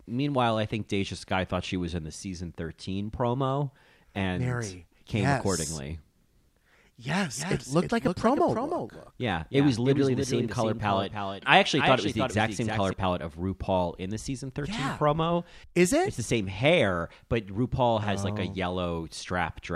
meanwhile, I think Deja Skye thought she was in the season 13 promo and Mary, came yes. accordingly. Yes, it looked like a promo look. Yeah, it was literally the same color palette. I actually thought it was the exact same color palette of RuPaul in the season 13 yeah. promo. Is it? It's the same hair, but RuPaul has oh. like a oh. yellow strap